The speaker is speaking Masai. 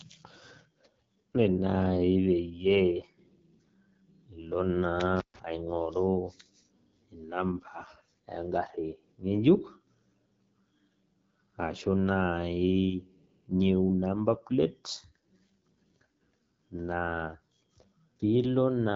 Ore nai peyie ilo naa aing'oru inamba egarri ng'ejuk, ashu nai new number plate, naa pilo